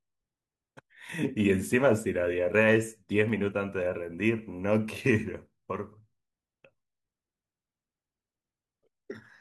Y encima, si la diarrea es 10 minutos antes de rendir, no quiero. Por...